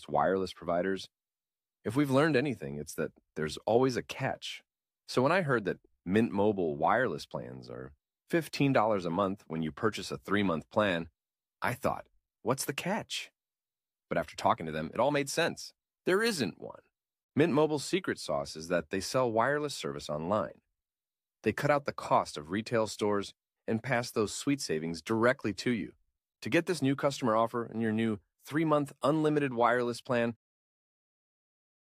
wireless providers, if we've learned anything, it's that there's always a catch. So when I heard that Mint Mobile wireless plans are $15 a month when you purchase a three month plan, I thought, what's the catch? But after talking to them, it all made sense. There isn't one. Mint Mobile's secret sauce is that they sell wireless service online. They cut out the cost of retail stores and pass those sweet savings directly to you. To get this new customer offer and your new 3-month unlimited wireless plan for just 15 bucks a month,